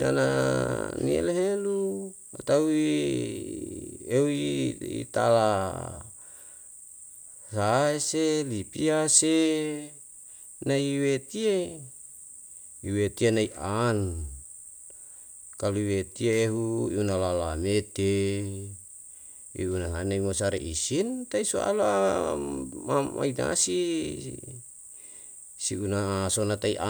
itana niele helu atau i eu i tala sahae se, lipia se, nai wetiye. Iwetiye nai an kalu wetiye ehu una lalanete, ihunahane mosa riisintai soala ma mainasi siuna sona tai